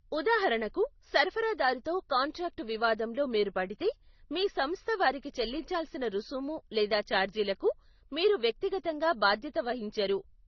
ఉదాహరణకు, సరఫరాదారుతో కాంట్రాక్టు వివాదంలో మీరు పడితే, మీ సంస్థ వారికి చెల్లించాల్సిన రుసుము లేదా ఛార్జీలకు మీరు వ్యక్తిగతంగా బాధ్యత వహించరు.